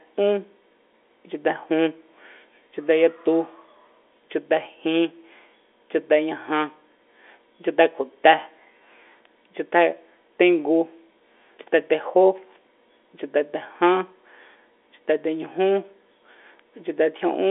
Ichate'un ichatejun ichateyatu ichatejin ichateñaja ichatekjote ichatetengu ichatetejó ichatetejan ichateteñujú ichatetjia'ún